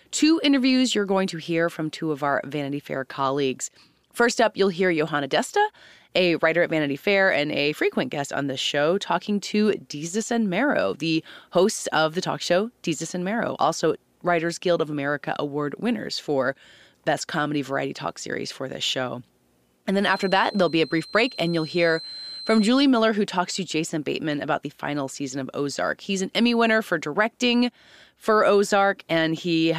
two interviews you're going to hear from two of our Vanity Fair colleagues. First up, you'll hear Yohana Desta, a writer at Vanity Fair and a frequent guest on this show, talking to Desus and Mero, the hosts of the talk show Desus and Mero, also Writers Guild of America award winners for Best Comedy Variety Talk Series for this show. And then after that, there'll be a brief break, and you'll hear from Julie Miller, who talks to Jason Bateman about the final season of Ozark. He's an Emmy winner for directing for Ozark, and he had